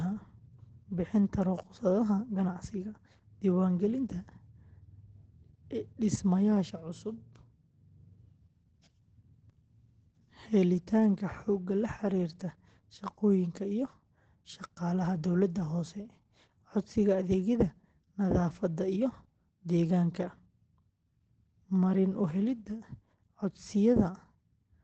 bixinta rukhsadaha ganacsiga, diiwaangelinta dhismayaasha cusub, helitaanka xogta la xiriirta shaqooyinka iyo shaqaalaha dawladda hoose, codsiga adeegyada nadaafadda iyo deegaanka, marin u helidda codsiyada